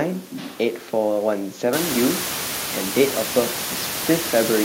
nine eight four one seven U and Date of birth IS Fifth February